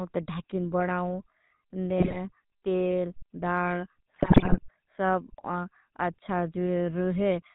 तो धाकिन बनाओं। ने तेल दाल साक सब अच्छा जो रोहे।